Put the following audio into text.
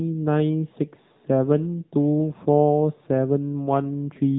nine six seven two four seven one three